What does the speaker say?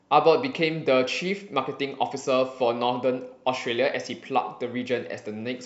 Abbott became the chief marketing officer for Northern Australia as he plugged the region as the next